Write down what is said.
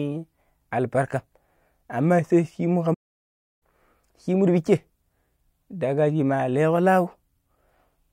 albarka amma sai shimu kamma shimu tipicce dagaji ma lee lau